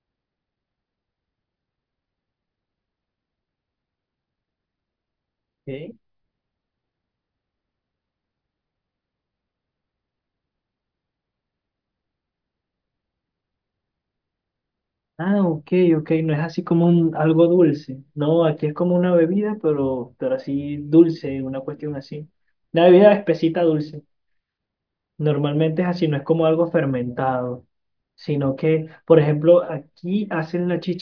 ok. Ah, ok, ok, no es así como un, algo dulce. No, aquí es como una bebida, pero, pero así dulce, una cuestión así. Una bebida espesita dulce. Normalmente es así, no es como algo fermentado, sino que, por ejemplo, aquí hacen la chicha